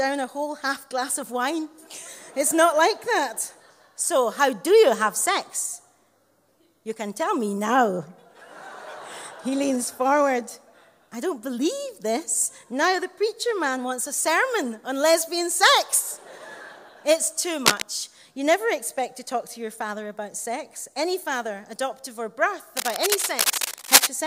down a whole half glass of wine. It's not like that. So, how do you have sex? You can tell me now. he leans forward. I don't believe this. Now the preacher man wants a sermon on lesbian sex. it's too much. You never expect to talk to your father about sex, any father, adoptive or birth, about any sex, heterosexual